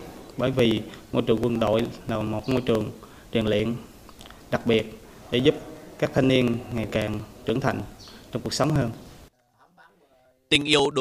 bởi vì môi trường quân đội là một môi trường rèn luyện đặc biệt để giúp các thanh niên ngày càng trưởng thành trong cuộc sống hơn. Tình yêu đối